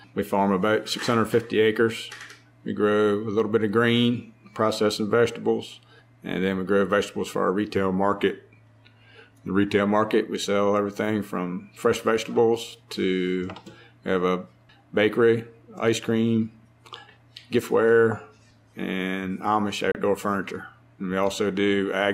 We farm about 650 acres. We grow a little bit of green, processing vegetables, and then we grow vegetables for our retail market. The retail market, we sell everything from fresh vegetables to we have a bakery, ice cream, giftware, and Amish outdoor furniture. And we also do ag